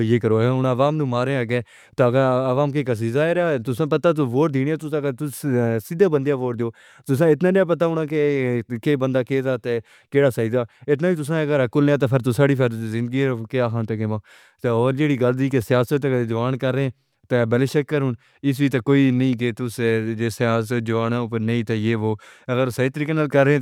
یہ کرو اب عوام کو مارا گیا تو عوام کی کسی ضرورت تو سنو پتا تو ووٹ دینے سے پہلے بندہ ووٹ دیا تو اتنا بھی نہ پتا کہ کے بندہ تھے کہنا چاہتا ہے کہ اتنا ہی تو سرگرم رکھ لیا تا پھر تو ساری زندگی گیند کیا کرتی ہے اور جب غلطی سیاست کر رہے تھے بلاشک ابھی تک کوئی نہیں کہہ تو سے سیاسہ جوانا نہیں تھے یہ وہ اگر صحیح طریقے سے کر رہے